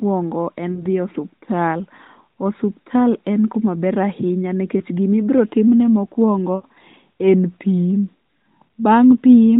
mokwongo en dhi osuptal. Osuptal en kumaber ahinya nikech gimibiro timne mokuongo en pim. Bang' pim,